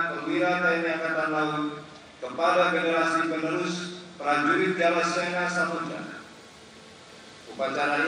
perwira TNI Angkatan Laut kepada generasi penerus prajurit Galasena Samudra Upacara